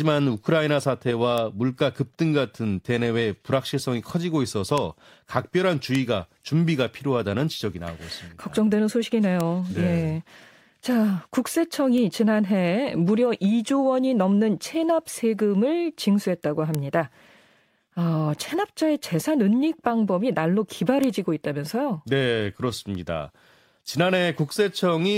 하지만 우크라이나 사태와 물가 급등 같은 대내외 불확실성이 커지고 있어서 각별한 주의가 준비가 필요하다는 지적이 나오고 있습니다. 걱정되는 소식이네요. 네. 예. 자, 국세청이 지난해 무려 2조 원이 넘는 체납 세금을 징수했다고 합니다. 어, 체납자의 재산 은닉 방법이 날로 기발해지고 있다면서요? 네, 그렇습니다. 지난해 국세청이